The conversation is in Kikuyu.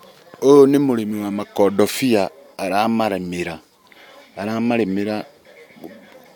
Ũyũ nĩ mũrĩmi wa makondobia, aramarĩmĩra